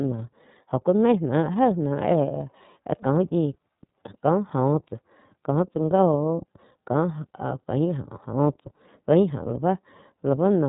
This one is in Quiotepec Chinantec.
báh óh ku néh náj jéh náh éh áh kó yíu có joh tsáh có tsá joh có faín jo oh sá fain óh ba la ba no